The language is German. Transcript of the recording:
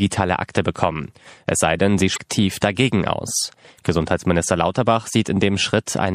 digitale Akte bekommen. Es sei denn, sie aktiv dagegen aus. Gesundheitsminister Lauterbach sieht in dem Schritt eine